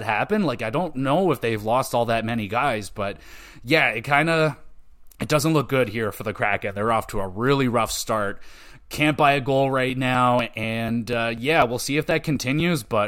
happened? Like I don't know if they've lost all that many guys, but yeah, it kind of it doesn't look good here for the Kraken. They're off to a really rough start. Can't buy a goal right now, and uh, yeah, we'll see if that continues. But